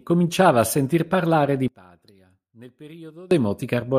cominciava a sentir parlare di patria, nel periodo dei moti